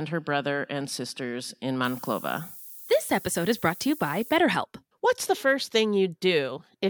her brother and sisters in Monclova. This episode is brought to you by BetterHelp. What's the first thing you'd do if